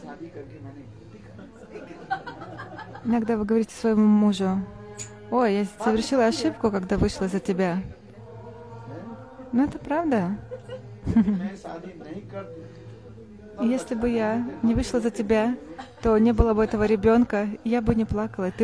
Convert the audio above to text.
Иногда вы говорите своему мужу, ой, я совершила ошибку, когда вышла за тебя. Ну это правда. Если бы я не вышла за тебя, то не было бы этого ребенка, я бы не плакала, ты